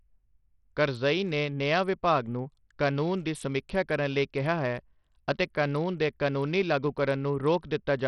ਕਰਜ਼ਈ ਨੇ ਨਿਆਂ ਵਿਭਾਗ ਨੂੰ ਕਾਨੂੰਨ ਦੀ ਸਮੀਖਿਆ ਕਰਨ ਲਈ ਕਿਹਾ ਹੈ, ਅਤੇ ਕਾਨੂੰਨ ਦੇ ਕਾਨੂੰਨੀ ਲਾਗੂਕਰਨ ਨੂੰ ਰੋਕ ਦਿੱਤਾ